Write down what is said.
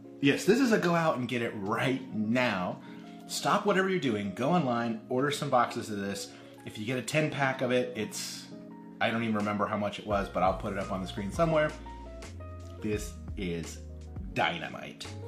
Yes, this is a go out and get it right now. Stop whatever you're doing, go online, order some boxes of this. If you get a 10 pack of it, it's, I don't even remember how much it was, but I'll put it up on the screen somewhere. This is dynamite.